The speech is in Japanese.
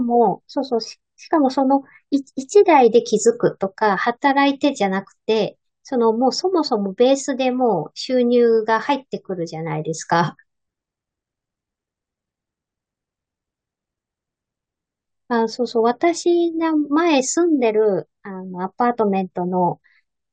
も、そうそう、し、しかもそのい一台で気づくとか、働いてじゃなくて、そのもうそもそもベースでもう収入が入ってくるじゃないですか。あ、そうそう、私が前住んでる、あの、アパートメントの、